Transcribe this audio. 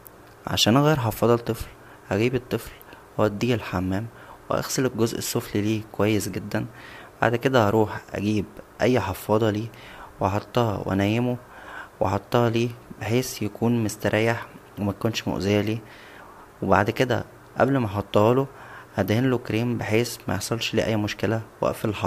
عشان اغير حفاضه لطفل هجيب الطفل واوديه الحمام واغسل الجزء السفلى ليه كويس جدا بعد كدا هروح اجيب اى حفاضه ليه واحطها وانيمه واحطها ليه بحيث يكون مستريح ومتكونش مؤذيه ليه بعد كدا قبل ما احطهاله هدهنله كريم بحيث ميحصلش ليه اى مشكله و اقفل